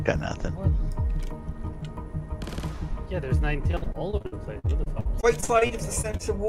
Got nothing. What? Yeah, there's nine tail all over the place. What the fuck? Right side of the center